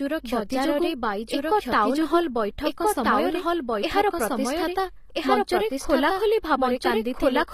ବଜାରରେ ବାଇଜୁର କ୍ଷତି ଯୋଗୁଁ ଏକ ଟାଉନ୍‌ହଲ୍ ବୈଠକ ସମୟରେ ଏହାର ପ୍ରତିଷ୍ଠାତା ମଞ୍ଚରେ ଖୋଲାଖୋଲି ଭାବରେ କାନ୍ଦିଥିଲେ।